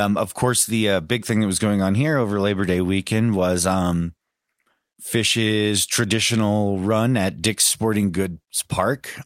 um, of course, the uh, big thing that was going on here over Labor Day weekend was um, Phish's traditional run at Dick's Sporting Goods Park